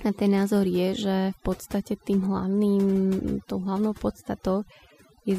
a ten názor je, že v podstate tým hlavným, tou hlavnou podstatou je